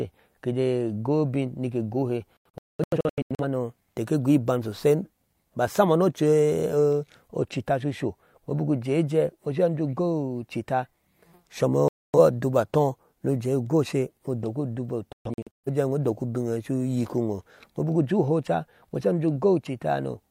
ke ejee jee egoi abin egohe ni oshi enumhano inte ke goo iban sosai masama ni ocuu ocitta shi sho, iŋo bik ujee ejee ino shu sho iŋo ugoi ucitta somo ko adubu atɔ ni ujeee ugoshe udole udubu utonyin ujee iŋo udok ubiŋŋe ye shu yikihiŋo iŋo bik ujee whɔca iŋshu haka ujee je ugoi ucittahano